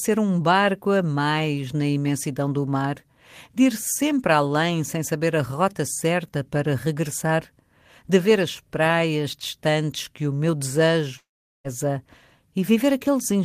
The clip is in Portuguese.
ser um barco a mais na imensidão do mar, de ir sempre além sem saber a rota certa para regressar, de ver as praias distantes que o meu desejo embeleza e viver aqueles